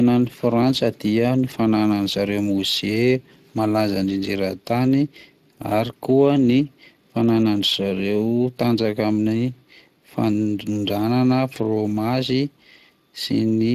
any Frantsa dia ny fananan'ny zareo mozea malaza indrindra eran-tany, ary koa ny fananan'ndry zareo amin'ny tanjaka fandrondranana frômazy sy ny